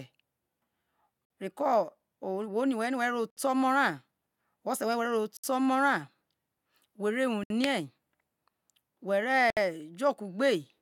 re ko whe oni we rie no were ro ero ro te omo ra whe ose we re ro ero ro te omo ra were wunie were jo kugbe